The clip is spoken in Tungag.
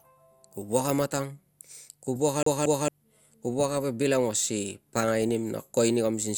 Ku vuak a matang ku vuak a ku vuak aungos a poi bil si kuai ani kam